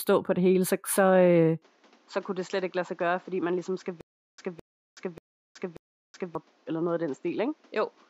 forstå på det hele, så, så, øh, så kunne det slet ikke lade sig gøre, fordi man ligesom skal op, eller noget af den stil, ikke? Jo,